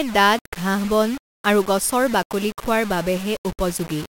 দাঁত ঘাঁহবন আৰু গছৰ বাকলি খোৱাৰ বাবেহে উপযোগী৷